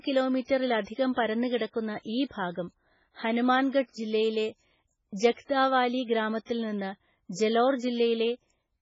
കിലോമീറ്ററിലധികം പരന്നുകിടക്കുന്ന ഈ ഭാഗം ഹനുമാൻഗഢ് ജില്ലയിലെ ജഖ്ദാവാലി ഗ്രാമത്തിൽ നിന്ന് ജലോർ ജില്ലയിലെ